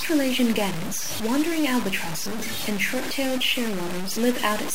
Australasian gannets, wandering albatrosses and short-tailed shearwaters live out at